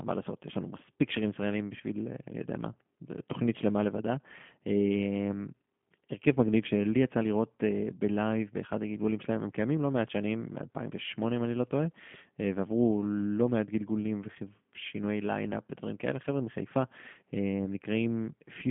מה לעשות, יש לנו מספיק שירים ישראלים בשביל, אה, אני יודע מה, תוכנית שלמה לבדה. אמ, הרכב מגניב שלי יצא לראות אה, בלייב באחד הגלגולים שלהם, הם קיימים לא מעט שנים, מ-2008 אם אני לא טועה, אה, ועברו לא מעט גלגולים ושינויי ליינאפ ודברים כאלה, חבר'ה מחיפה, הם נקראים